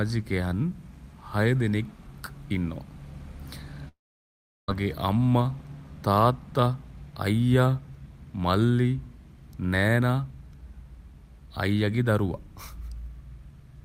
සාමාජිකයන් 6 දෙනෙක් ඉන්නවා. මගේ අම්මා තාත්තා අයියා මල්ලි නෑනා අයියගේ දරුවා.